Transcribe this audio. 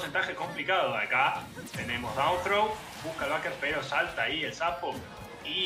porcentaje complicado. Acá tenemos down throw, busca el backer pero salta ahí el sapo y